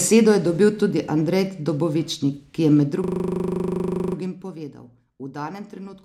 Besedo je dobil tudi Andrej Dobovičnik, ki je med drugim povedal: "V danem trenutku